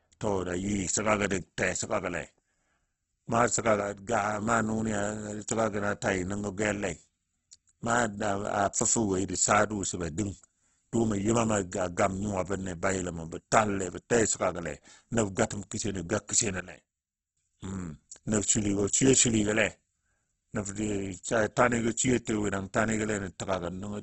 To, ja yii shegagə jə tɛɛ shegagole maa shegaga gai na nʊni shegagəno tai nəngɔ gellei. Na da a fəfuwoi jə saa dʊʊ sə ba dəng dʊʊmɔ yɨmam a gam nyuwa bən le bayiləmo bɔ talle bə tɛɛ shagagolɛ nəb gatəm kəsheno ga kəshenole nəb shuligo sweyo shuligole nəb tanigɔ sweyo wɨnang tanigole nən təgaga̱n